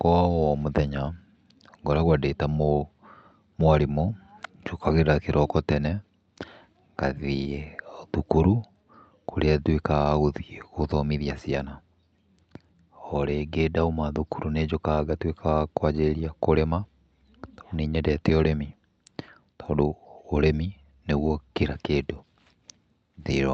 wa o mũthenya ngoragwo ndĩ ta mwarimũ. Njũkagĩra kĩroko tene ngathiĩ thukuru kũrĩa nduĩkaga wa gũthiĩ gũthomithia ciana. O rĩngĩ ndauma thukuru nĩ njũkaga ngatuĩka wa kwanjĩrĩria kũrĩma, tondũ nĩ nyendete ũrĩmi, tondũ ũrĩmi nĩguo kira kĩndũ thĩiniĩ